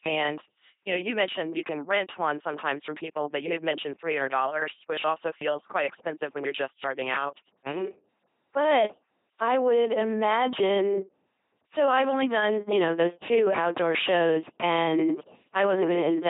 expand, you know, you mentioned you can rent one sometimes from people, but you had mentioned $300, which also feels quite expensive when you're just starting out. Mm-hmm. But I would imagine. So I've only done, you know, those two outdoor shows and I wasn't going to invest